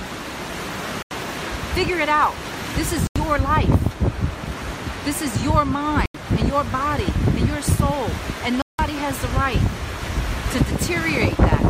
figure it out. This is your life. This is your mind and your body and your soul. And nobody has the right to deteriorate that